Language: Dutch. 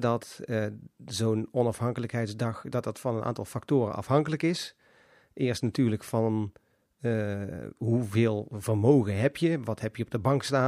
dat eh, zo'n onafhankelijkheidsdag dat dat van een aantal factoren afhankelijk is. Eerst natuurlijk van eh, hoeveel vermogen heb je? Wat heb je op de bank staan?